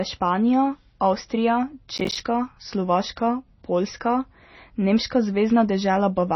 Španija, Avstrija, Češka, Slovaška, Poljska, nemška zvezna dežela